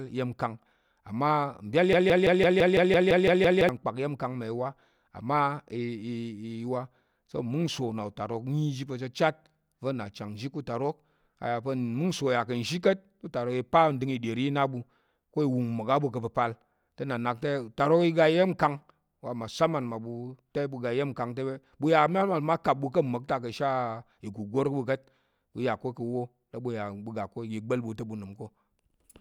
iya̱mkang amma mbywal kpak iya̱m mma i wa, amma i i i wa so mung nso na utarok nyi ji pa̱ chichat ka̱ utarok, à ya pa̱ mung nso ya ka̱ nzhi ka̱t, te utarok i pa ndəng iɗəri i na ɓu, utarok i ga iya̱mkang masamam mmaɓu te ɓu ga iya̱mkang te ɓu ya mal pa̱ mma kap ɓu ka̱ ma̱k ta ka̱ she á igugor ɓu ka̱t, ɓu ya ko ka̱ awo ta ɓu ya iga gbá̱l ɓu te ɓu nəm ko.